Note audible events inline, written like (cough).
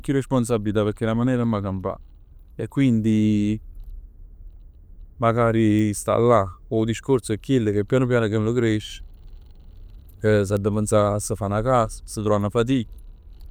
chiù responsabilità pecchè 'e 'na maner 'amma campà. E quindi (hesitation) magari sta là 'o discorso è chell. Che piaano piano che uno cresce, s'adda pensà a fa 'na casa, s' truvà 'na fatica,